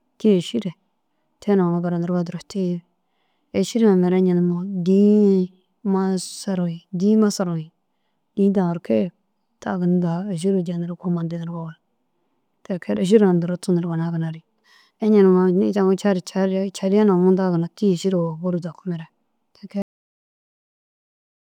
tîi êšire te nuŋu buranirigoo duro cii. Êširã mire iña numoo dîi ye masaru ye dîi masaru ye dîi daarke ye ta ginna daa êšire jenirig komantenirig oo. Teke ru êšira duro tunurug ina ginna re iña numo nii taŋu car car cariya na munta ginna re tîi êsiri wurug bur daku mire. Teke êšira